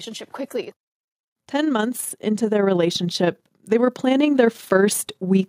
relationship quickly. 10 months into their relationship, they were planning their first week